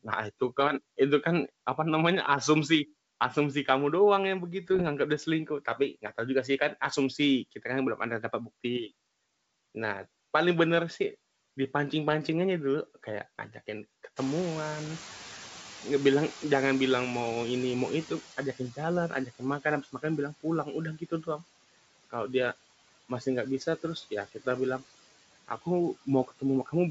nah itu kan itu kan apa namanya asumsi asumsi kamu doang yang begitu nganggap dia selingkuh tapi nggak tahu juga sih kan asumsi kita kan belum ada dapat bukti nah paling bener sih dipancing-pancingannya dulu kayak ngajakin ketemuan nggak bilang jangan bilang mau ini mau itu ajakin jalan ajakin makan habis makan bilang pulang udah gitu doang kalau dia masih nggak bisa terus ya kita bilang aku mau ketemu sama kamu